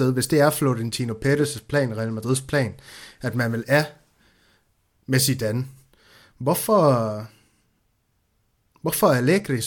sted, hvis det er Florentino Perez' plan, Real Madrid's plan, at man vil af med andet, hvorfor, hvorfor er Allegri